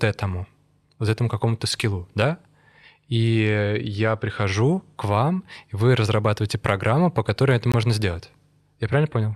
этому, вот этому какому-то скиллу, да? И я прихожу к вам, и вы разрабатываете программу, по которой это можно сделать. Я правильно понял?